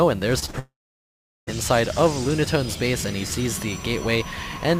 and there's Probe inside of Lunatone's base, and he sees the gateway, and